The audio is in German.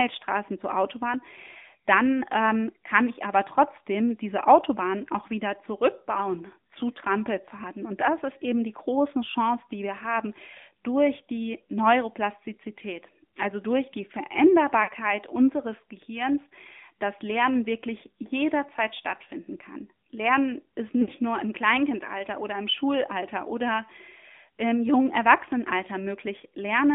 Schnellstraßen, zu Autobahnen. Dann ähm, kann ich aber trotzdem diese Autobahn auch wieder zurückbauen zu Trampelpfaden. Und das ist eben die große Chance, die wir haben durch die Neuroplastizität. Also durch die Veränderbarkeit unseres Gehirns, dass Lernen wirklich jederzeit stattfinden kann. Lernen ist nicht nur im Kleinkindalter oder im Schulalter oder im jungen Erwachsenenalter möglich. Lernen